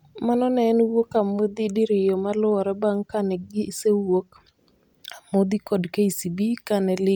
mano ne en wuoka amodhi diriyo maluore bang kane gi sewuok amodhi kod KCB kane